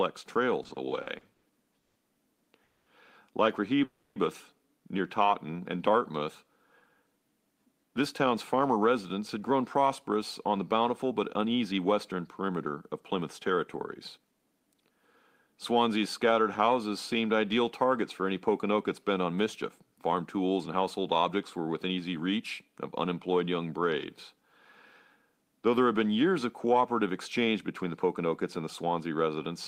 trails away. Like Rehoboth, near Taunton and Dartmouth, this town's farmer residents had grown prosperous on the bountiful but uneasy western perimeter of Plymouth's territories. Swansea's scattered houses seemed ideal targets for any that's bent on mischief. Farm tools and household objects were within easy reach of unemployed young braves. Though there had been years of cooperative exchange between the Pokanokets and the Swansea residents,